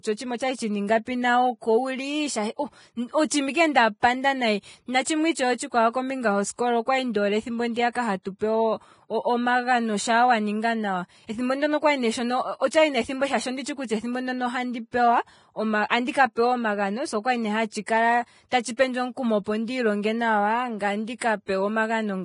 otshiima okwali tshina ingapi, nawo oko wuli, shaashi oh otshiima ike nda panda nayi, na tshimwe itshewe otshikwawo kombinga hosikola okwali ndoole ethimbo ndiya hatu pewa omagano shaa waninga nawa, ethimbo ndono okwali ne ethimbo shaashi onditshi kutya ethimbo ndono andi pewa, andika pewa omagano, sho okwali ne hatshi pendje omukumo opo ndiilonge nawa, ngaye ndika pewe omagano